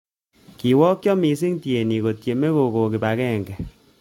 Kiwaakcha missing tienik kotyeme kokon kibagenge